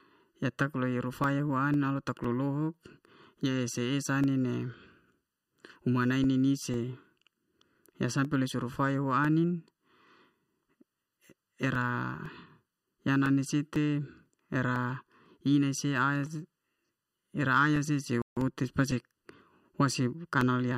ya tak leu'ru faya hu'nal tak lo'loho ya se esa ai'nin ne human nai ni'nise ya sampe ya suru faya hua ai'nin era yani na siti era ina se aya cef. era ayah se yo'ti face wase kanal'lia.